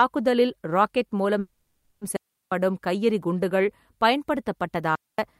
தாக்குதலில் ராக்கெட் மூலம் செலுத்தப்படும் கையெறி குண்டுகள் பயன்படுத்தப்பட்டதாக